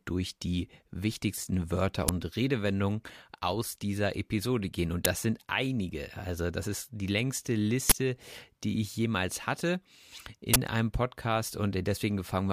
durch die wichtigsten Wörter und Redewendungen aus dieser Episode gehen. Und das sind einige. Also das ist die längste Liste, die ich jemals hatte in einem Podcast. Und deswegen fangen